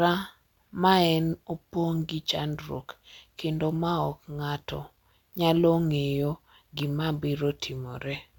ma ne opong’ gi chandruok kendo ma ok ng’ato nyalo ng’eyo gima biro timore .